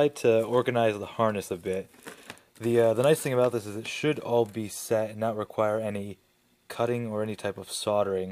to organize the harness a bit. The, uh, the nice thing about this is it should all be set and not require any cutting or any type of soldering.